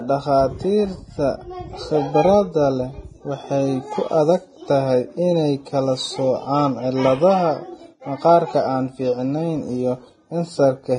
dhakhaatiirta khibradda leh waxay ku adag tahay inay kala soocaan cilladaha maqaarka aan fiicnayn iyo kansarka